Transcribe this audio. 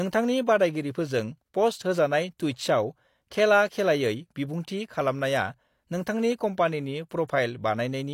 नोंथांनि बादायगिरिफोरजों पोस्ट होजानाय ट्वीट्सआव खेला-खेलायै बिबुंथि खालामनाया नोंथांनि कम्पनीनि प्रोफाइल बानायनायनि